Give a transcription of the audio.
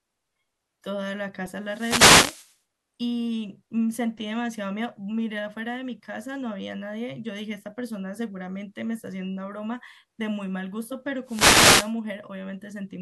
Toda la casa la revisé y mm, sentí demasiado miedo. Miré afuera de mi casa, no había nadie. Yo dije, esta persona seguramente me está haciendo una broma de muy mal gusto, pero como soy una mujer, obviamente sentí